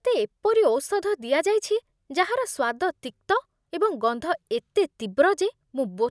ଏପରି ଔଷଧ ଦିଆଯାଇଛି ଯାହାର ସ୍ୱାଦ ତିକ୍ତ ଏବଂ ଗନ୍ଧ ଏତେ ତୀବ୍ର ଯେ ମୁଁ